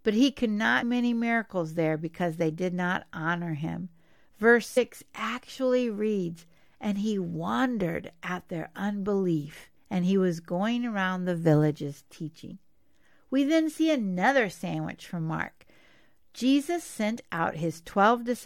but he could not many miracles there because they did not honor him. Verse 6 actually reads, And he wondered at their unbelief, and he was going around the villages teaching. We then see another sandwich from Mark. Jesus sent out his twelve